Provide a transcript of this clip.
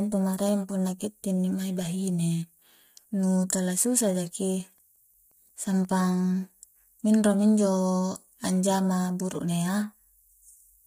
intu maraeng punna kitte inni mae bahine nu tala susa jaki sampang minro mi injo anjama burukne a